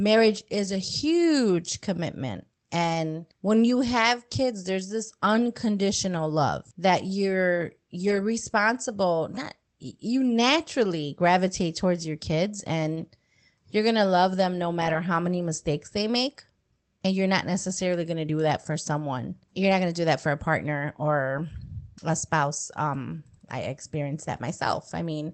marriage is a huge commitment and when you have kids, there's this unconditional love that you're you're responsible, not you naturally gravitate towards your kids and you're going to love them no matter how many mistakes they make. And you're not necessarily going to do that for someone. You're not going to do that for a partner or a spouse. Um, I experienced that myself. I mean,